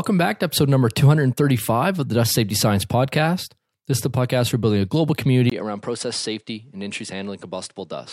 Welcome back to episode number 235 of the Dust Safety Science Podcast. This is the podcast for building a global community around process safety and industries handling combustible dust.